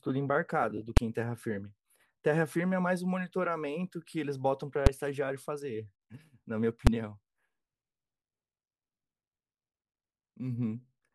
estudo embarcado do que em terra firme. Terra firme é mais um monitoramento que eles botam para estagiário fazer, na minha opinião. Uhum.